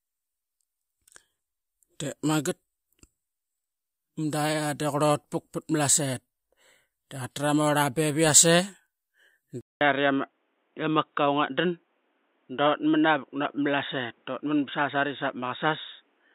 Dep niagat mada ya de qurotpuk na malasaet da qarta ama orl bevisei da yara ima cocoa ngatdan utman navuk navat ma malasaet sasa ri savat. Maqasas